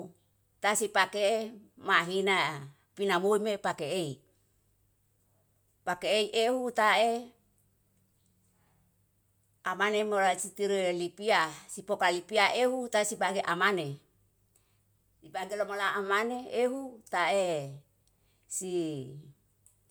tasipake mahina pinamui me pake ei, pake ei ehu tae amane mora siterue lipia si poka lipia ehu tasibagi amane ibagi lomala amane ehu tae si